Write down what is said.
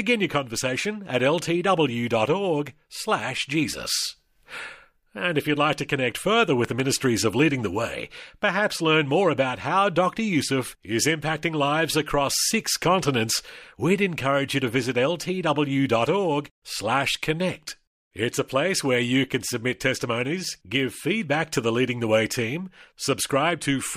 Begin your conversation at ltw.org/jesus. And if you'd like to connect further with the ministries of Leading the Way, perhaps learn more about how Dr. Youssef is impacting lives across six continents, we'd encourage you to visit ltw.org/connect. It's a place where you can submit testimonies, give feedback to the Leading the Way team, subscribe to